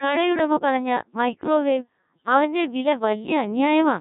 കടയുടമ പറഞ്ഞ മൈക്രോവേവ് അവന്‍റെ വില വല്യ അന്യായമാ.